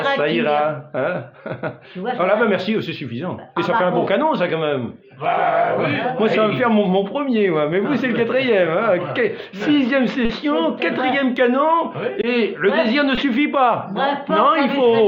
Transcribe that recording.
ça ira, hein. merci, oh, c'est suffisant. Ah, et ça bah, fait un bon canon, ça, quand même. Bah, moi, ça va me faire mon, premier, mais vous, c'est le quatrième. Hein. Sixième session, quatrième canon, et le désir ne suffit pas. non, il faut,